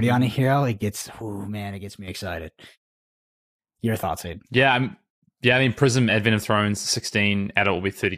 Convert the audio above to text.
mm-hmm. on a hero, it gets oh man, it gets me excited. Your thoughts, Aid? Yeah, I'm yeah, I mean, Prism, Advent of Thrones, 16, adult will be